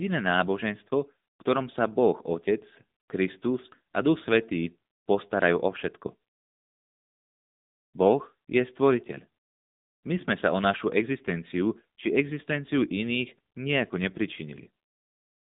jediné náboženstvo, v ktorom sa Boh Otec, Kristus a Duch Svetý postarajú o všetko. Boh je stvoriteľ. My sme sa o našu existenciu či existenciu iných nejako nepričinili.